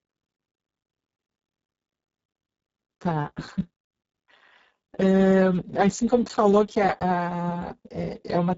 Tá. Eh, assim como tu falou que a, a- é, é uma